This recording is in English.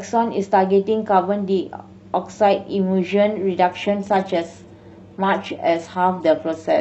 Exxon is targeting carbon dioxide emission reduction such as much as half the process